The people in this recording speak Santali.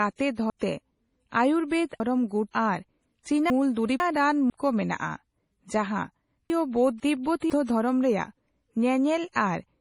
ᱜᱟᱛᱮ ᱫᱷᱚᱨᱚᱢ ᱜᱩᱴᱛᱮ ᱟᱭᱩᱨᱵᱮᱫ ᱟᱨ ᱪᱤᱱᱟ ᱨᱟᱱ ᱢᱩᱞ ᱫᱩᱨᱤᱵ ᱠᱚ ᱢᱮᱱᱟᱜᱼᱟ, ᱡᱟᱦᱟᱸ ᱛᱤᱵᱵᱚᱛᱤᱭᱚ ᱵᱳᱭᱫᱷᱚ ᱫᱷᱚᱨᱚᱢ ᱨᱮᱭᱟᱜ ᱧᱮᱧᱮᱞ ᱟᱨ